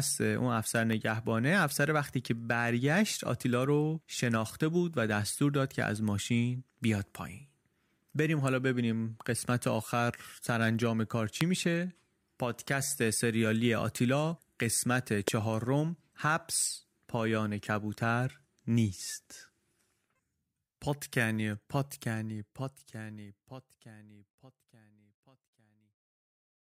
دست اون افسر نگهبانه افسر وقتی که برگشت آتیلا رو شناخته بود و دستور داد که از ماشین بیاد پایین بریم حالا ببینیم قسمت آخر سرانجام کار چی میشه پادکست سریالی آتیلا قسمت چهارم حبس پایان کبوتر نیست پاتکنی پاتکنی پاتکنی پاتکنی پاتکنی پاتکنی